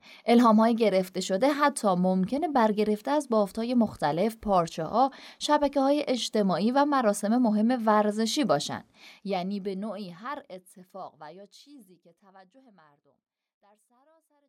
الهام های گرفته شده حتی ممکنه برگرفته از بافت های مختلف، پارچه ها، شبکه های اجتماعی و مراسم مهم ورزشی باشن. یعنی به نوعی هر اتفاق و یا چیزی که توجه مردم در سراسر